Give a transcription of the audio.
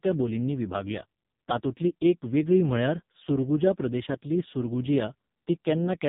बोलींनी विभागल्या, तातूंतली एक वेगळी म्हळ्यार सुरगुजा प्रदेशांतली सुरगुजिया, ती केन्ना